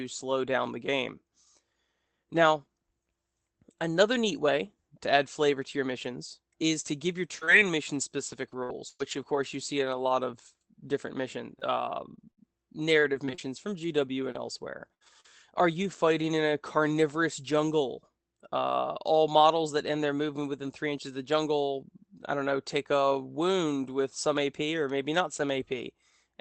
slow down the game. Now, another neat way to add flavor to your missions is to give your terrain mission specific rules, which of course you see in a lot of different mission uh, narrative missions from GW and elsewhere. Are you fighting in a carnivorous jungle? Uh, all models that end their movement within three inches of the jungle, I don't know, take a wound with some AP or maybe not some AP,